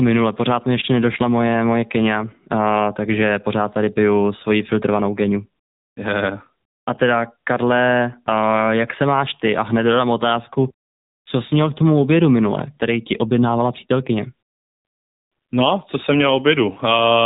minule, pořád mi ještě nedošla moje, moje Kenya, a, takže pořád tady piju svoji filtrovanou Keniu. Yeah. A teda, Karle, a, jak se máš ty? A hned dodám otázku, co jsi měl k tomu obědu minule, který ti objednávala přítelkyně? No, co jsem měl obědu? Uh,